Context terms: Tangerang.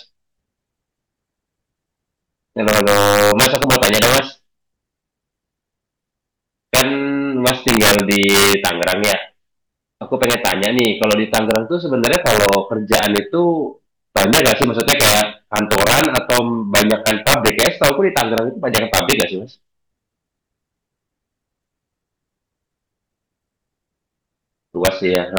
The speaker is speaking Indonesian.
halo halo Mas, aku mau tanya dong Mas, kan Mas tinggal di Tangerang ya. Aku pengen tanya nih, kalau di Tangerang tuh sebenarnya kalau kerjaan itu banyak gak sih? Maksudnya kayak kantoran atau banyakkan pabrik ya? Setahu aku di Tangerang itu banyakkan pabrik gak sih Mas? Luas sih ya.